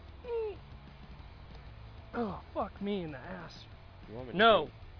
Oh, fuck me in the ass. no!